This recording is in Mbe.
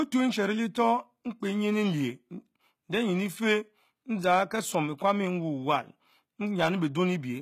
Nature Ashero. Letor nkpemym nlier, nde myin efeh ndgang kesom ekwami mwanial, nyami bie ding lebich,